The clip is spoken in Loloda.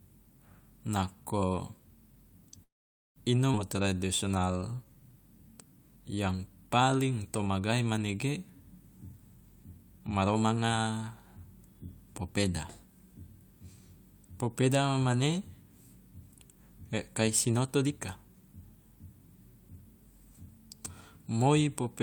nako inomo tradisional yang paling to magae manege ma romanga popeda, popeda mane kai sinoto dika. Moi